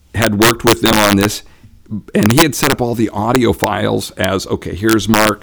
had worked with them on this and he had set up all the audio files as okay, here's Mark,